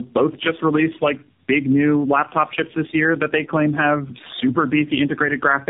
both just released like big new laptop chips this year that they claim have super beefy integrated